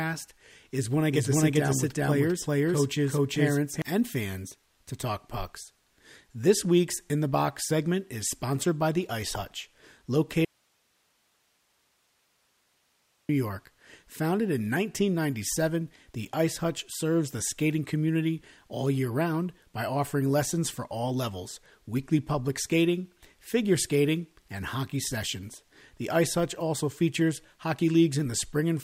is when I get to sit down with players, coaches, parents, and fans to talk pucks. This week's In the Box segment is sponsored by the Ice Hutch, located York. Founded in 1997, the Ice Hutch serves the skating community all year round by offering lessons for all levels weekly public skating, figure skating, and hockey sessions. The Ice Hutch also features hockey leagues in the spring and